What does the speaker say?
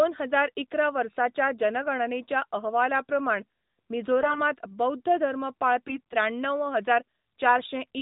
हजार इकरा वर्साच्या जनगणनेच्या अहवाला प्रमाण मिझोरामांत बौध्द धर्म पाळपी त्र्याण्णव हजार चारशें